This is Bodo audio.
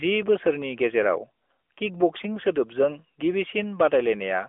जि बोसोरनि गेजेराव, किकबक्सिं सोदोबजों गिबिसिन बादायलायनाया